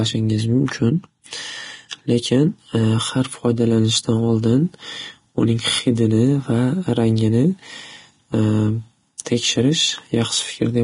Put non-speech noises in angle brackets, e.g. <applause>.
saqlashingiz mumkin. <noise> Lekin <hesitation> har foydalanishdan oldin uning xidini va rangini <hesitation> tekshirish yaxshi fikr deb